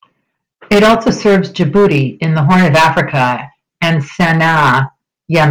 It also serves Djibouti in the Horn of Africa and Sana'a,